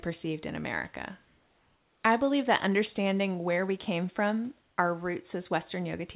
perceived in America. I believe that understanding where we came from, our roots as Western yoga